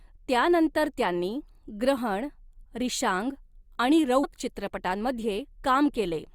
त्यानंतर त्यांनी 'ग्रहण', 'रिशांग' आणि 'रौड' चित्रपटांमध्ये काम केले.